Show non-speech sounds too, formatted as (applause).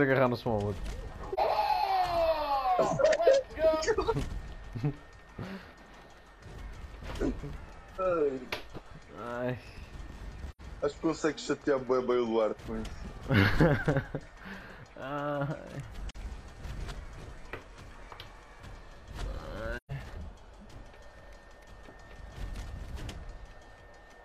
us go Let's go! Ej. Acho que consegues chatear bem, bem o Duarte com isso. (laughs) (laughs)